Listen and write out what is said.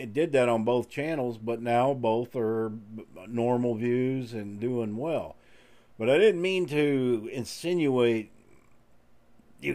it did that on both channels, but now both are normal views and doing well. But I didn't mean to insinuate you